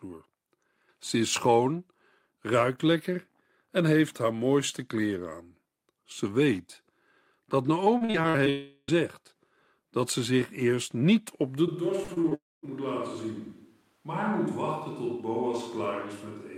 Ze is schoon, ruikt lekker en heeft haar mooiste kleren aan. Ze weet dat Naomi haar heeft gezegd dat ze zich eerst niet op de dorstvloer moet laten zien, maar moet wachten tot Boas klaar is met eten.